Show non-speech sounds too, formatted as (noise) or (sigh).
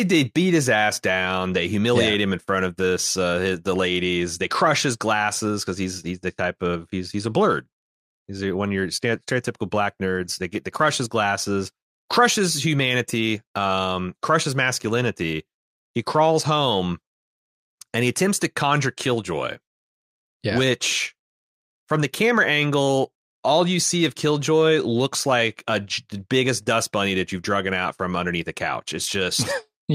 they beat his ass down. They humiliate yeah. him in front of this uh, his, the ladies. They crush his glasses because he's he's the type of he's he's a blurred. He's one of your stereotypical black nerds. They get they crush his glasses crushes humanity, um, crushes masculinity. He crawls home and he attempts to conjure Killjoy, yeah. which from the camera angle, all you see of Killjoy looks like a j- biggest dust bunny that you've drugged out from underneath the couch. It's just (laughs)